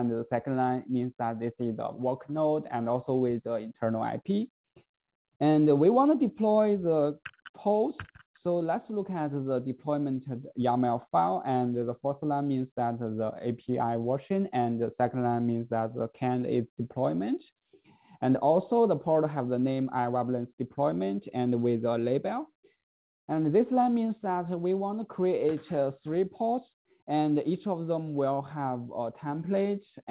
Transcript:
the second line means that this is a work node and also with an internal IP. And we want to deploy the pods. So let's look at the deployment YAML file. And the first line means that the API version and the second line means that the is deployment. And also the port have the name iWebLens deployment and with a label. And this line means that we want to create uh, three ports, and each of them will have a template